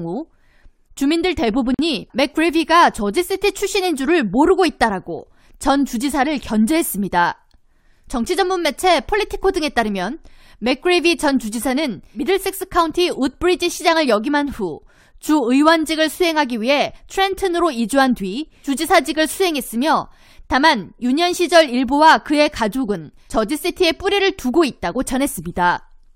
경우 주민들 대부분이 맥그레비가 저지시티 출신인 줄을 모르고 있다라고 전 주지사를 견제했습니다. 정치 전문 매체 폴리티코 등에 따르면 맥그레이비 전 주지사는 미들섹스 카운티 우브리지 시장을 역임한 후 주의원직을 수행하기 위해 트렌튼으로 이주한 뒤 주지사직을 수행했으며 다만 유년 시절 일부와 그의 가족은 저지시티에 뿌리를 두고 있다고 전했습니다.